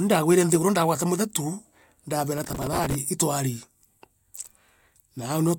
ndaagwire nthiguru ndaagwata muthetu, ndaabera tafadhali itu arii na au nio